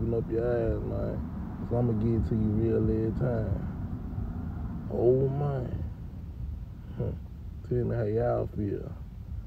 up your eyes, man. Cause I'm gonna give it to you real every time. Oh man. Tell me how y'all feel.